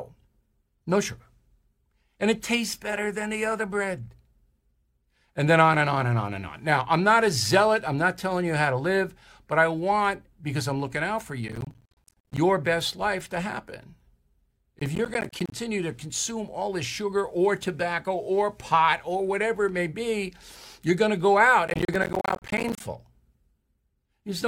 No sugar and it tastes better than the other bread. And then on and on and on and on. Now, I'm not a zealot. I'm not telling you how to live, but I want, because I'm looking out for you, your best life to happen. If you're going to continue to consume all this sugar or tobacco or pot or whatever it may be, you're going to go out and you're going to go out painful. There's no